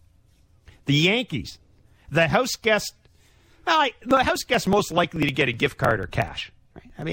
The Yankees, the house guest, well, I, the house guest most likely to get a gift card or cash. Right? I